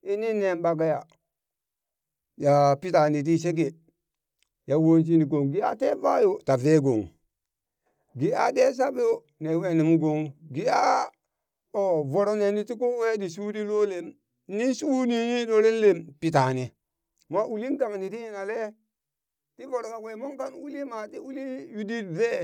inni ne ɓakeya ya pitani ti sheke ya wo shini gong, ge a tee vaayo tave gong, ge a ɗe shab yo ne nungong ge a oo voro nenu ti kowai ti shu ti lo lem nin shuni ni ɗore lem pitani mo uli gangni ti yinale ti voro kakwe mon kan uli ma ti yu dit vee